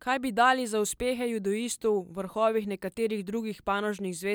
Kaj bi dali za uspehe judoistov v vrhovih nekaterih drugih panožnih zvez